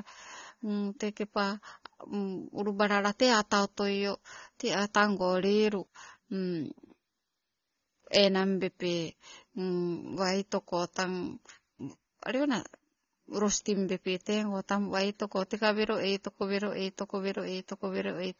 te kepa ulubalala te ta otoi. Te ata goo lelu enang bepe waitoko tang waitoko teka welo eitoko, welo eitoko, welo